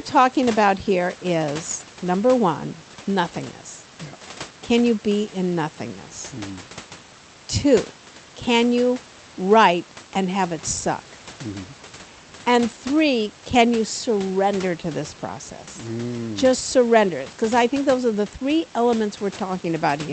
talking about here is number one, nothingness. Yeah. Can you be in nothingness? Mm-hmm. Two, can you write and have it suck? Mm-hmm. And three, can you surrender to this process? Mm. Just surrender it. Because I think those are the three elements we're talking about